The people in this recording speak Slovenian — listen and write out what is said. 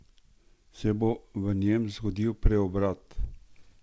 Se bo v njem zgodil preobrat?